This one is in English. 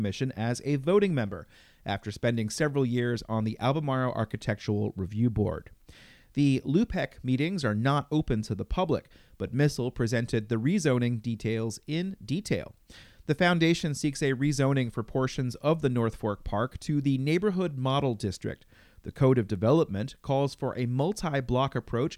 Commission as a voting member after spending several years on the Albemarle Architectural Review Board. The LUPEC meetings are not open to the public, but Missel presented the rezoning details in detail. The foundation seeks a rezoning for portions of the North Fork Park to the Neighborhood Model District. The Code of Development calls for a multi block approach